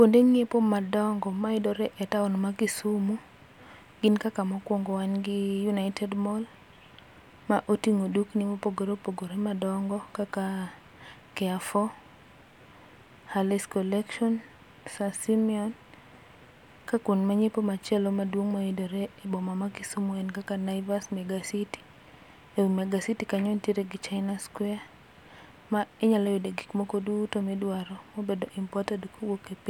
Kwonde ng'iepo madongo mayudore e taon ma Kisumu, gin kaka mokwongo wan gi United Mall, ma oting'o dukni mopogore opogore madongo kaka Carrefour, Hurley's collection, Sir Simeon. Ka kwond ma nyiepo machielo maduong' mayudore e boma ma Kisumu en kaka Naivas, Mega City. Ei Mega City kanyo nitiere gi China square ma inyalo yude gik moro duto midwaro mobedo imported kuwuok e